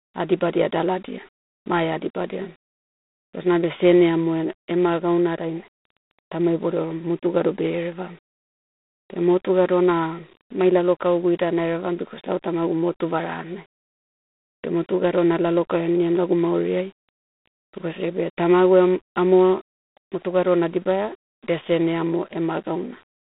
hadibadia daladia. Ma eha dibadia. Kos nabe sene amo en- ema gauna dainai, tauma iboda ouram motu gado beherevam. Beh motu gado na, mai lalokaugu ida naerevam bikos lau tamagu motu varahanai. Beh motu gado na lalokau heniam lagu mauriai, bikos iebe tamagu em- amo, motu gado nadibaia, de sene amo ema gauna.